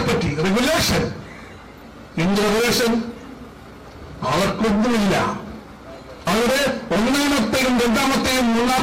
പറ്റി റെഗുലേഷൻ എന്ത് റെഗുലേഷൻ അവർക്കൊന്നുമില്ല അവരുടെ ഒന്നാമത്തെയും രണ്ടാമത്തെയും